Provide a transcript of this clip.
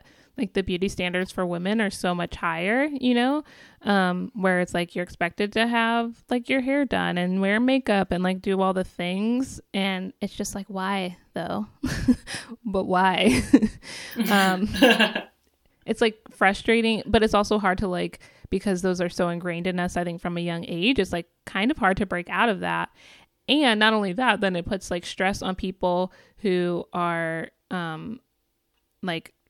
like the beauty standards for women are so much higher, you know, um, where it's like you're expected to have like your hair done and wear makeup and like do all the things. And it's just like, why though? but why? um, it's like frustrating, but it's also hard to like, because those are so ingrained in us, I think from a young age, it's like kind of hard to break out of that. And not only that, then it puts like stress on people who are um, like